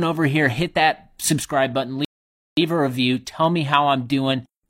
over here, hit that subscribe button, leave a review, tell me how I'm doing.